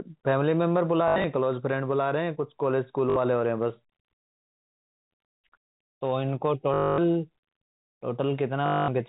family member बुला रहे हैं क्लोज फ्रेंड बुला रहे हैं कुछ कॉलेज स्कूल वाले हो रहे हैं बस तो इनको टोटल टोटल कितना के